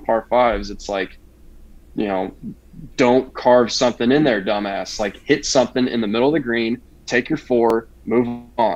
par fives, it's like, you know, don't carve something in there, dumbass. Like hit something in the middle of the green, take your four, move on.